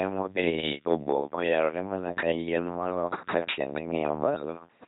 yamo ei oboo oyarore mana ka yien molok ka tiende ng'iyo malo.